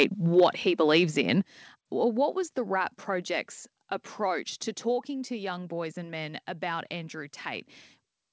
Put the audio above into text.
what he believes in. What was the RAP Project's approach to talking to young boys and men about Andrew Tate?